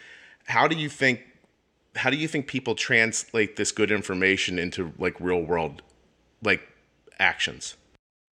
how do you think? How do you think people translate this good information into like real world, like actions?